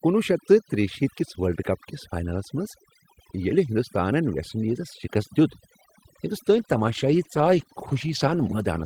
کنُوُہ شیٚتھ تہٕ تریہِ شیٖتھ کِس ورلڈ کپ کِس فاینلس منٛز ییٚلہِ ہنٛدستانن ویسٹ انڈیزس شکست دیُت، ہندوستٲنۍ تماشٲیی ژایِہ خوشی سان میدانس